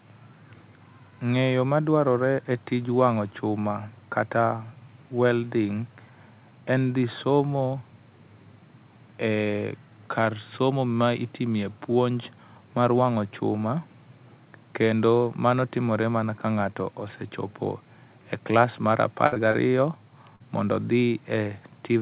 Ng'eyo madwarore e tij wang'o chuma kata welding' en dhi somo e kar somo ma itime puonj mar wang'o chuma kendo mano timore mana ka ng'ato sechopo klas mar apar gariyo mondo odhi e